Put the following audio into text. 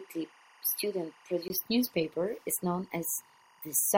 weekly student produced newspaper is known as "The